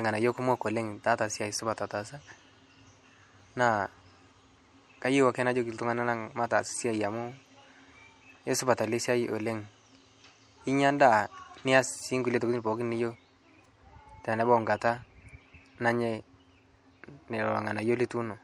ng'anayio kumok oleng' tiatua esiai sidai nataasa naa kayieu ake najoki iltung'ana lang' mataas esiai amuu esupat ele siai oleng'. Inyaa edaa niyas kulie tokitin pookin niyeu tenebau nkata nenyae lelo ng'anayo lituuno.